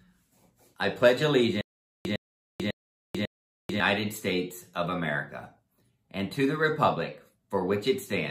I pledge allegiance United States of America and to the republic for which it stands,